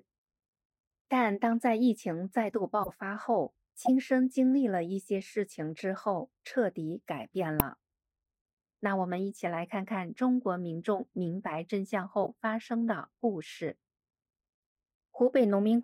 但当在疫情再度爆发后，亲身经历了一些事情之后，彻底改变了。那我们一起来看看中国民众明白真相后发生的故事。湖北农民